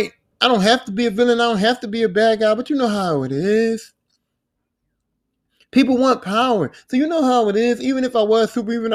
I don't have to be a villain. I don't have to be a bad guy, but you know how it is. People want power. So you know how it is. Even if I was super, even